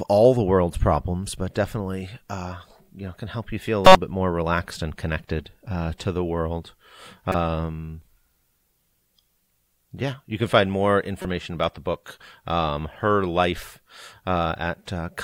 all the world's problems, but definitely uh, you know can help you feel a little bit more relaxed and connected uh, to the world. Um, yeah, you can find more information about the book, um, Her Life, uh, at